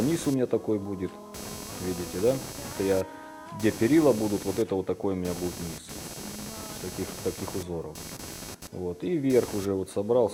низ у меня такой будет. Видите, да? Это я, где перила будут, вот это вот такой у меня будет низ. С таких, с таких узоров. Вот. И верх уже вот собрал,